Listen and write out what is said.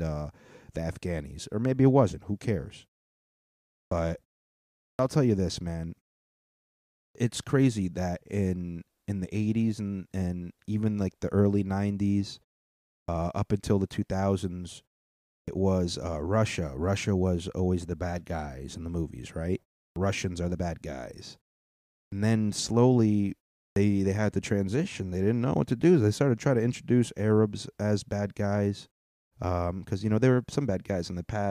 uh the Afghanis or maybe it wasn't who cares but I'll tell you this man it's crazy that in in the 80s and and even like the early 90s uh, up until the 2000s it was uh, Russia Russia was always the bad guys in the movies right Russians are the bad guys and then slowly they they had to transition they didn't know what to do they started trying to introduce Arabs as bad guys because um, you know there were some bad guys in the past,